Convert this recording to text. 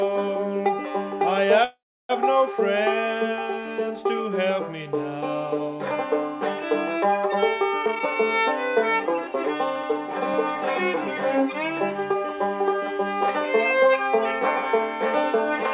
no friends to help me now.